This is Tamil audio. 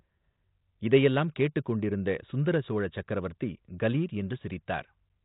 இதையெல்லாம் கேட்டுக் கொண்டிருந்த சுந்தர சோழ சக்கரவர்த்தி கலீர் என்று சிரித்தார்.